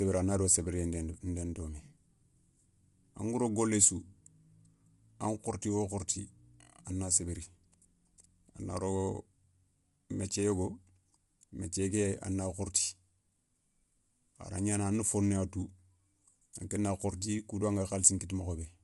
deberini a na do seberiyé nde ndeni doome, anga ro golé sou, anga khorti wo khorti a na sébéri, a na ro métier yogo métier ké a na khorti araya gnana a na foné ya tu ana khorti ku do anga khalsi nkita mokho bé.